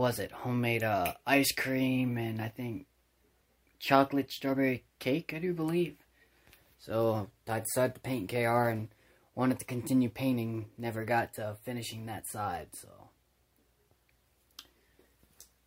was it? Homemade uh, ice cream and I think chocolate strawberry cake, I do believe. So I decided to paint KR and wanted to continue painting. Never got to finishing that side, so...